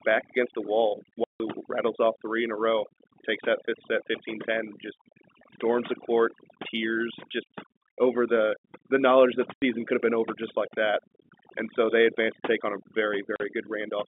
back against the wall. Warley rattles off three in a row, takes that fifth set 15 10, and just storms the court, tears just over the, the knowledge that the season could have been over just like that. And so they advance to take on a very, very good Randolph